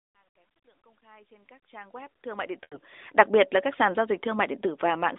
hàng kém chất lượng công khai trên các trang web thương mại điện đặc biệt là các sàn giao dịch thương mại điện tử và mạng